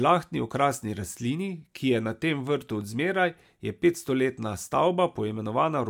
žlahtni okrasni rastlini, ki je na tem vrtu od zmeraj, je petstoletna stavba poimenovana